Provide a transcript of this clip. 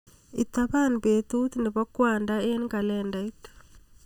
Itapan betut nebo kwanda eng kalendait.